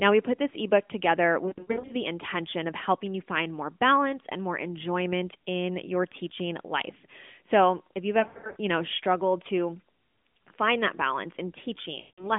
Now, we put this ebook together with really the intention of helping you find more balance and more enjoyment in your teaching life. So, if you've ever, you know, struggled to find that balance in teaching